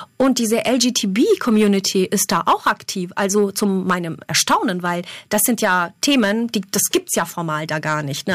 Und diese LGTB-Community ist da auch aktiv. Also zu meinem Erstaunen, weil das sind ja Themen, die, das es ja formal da gar nicht. Ne?